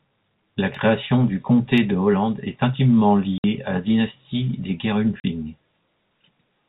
La création du comté de Hollande est intimement liée à la dynastie des Gerulfing.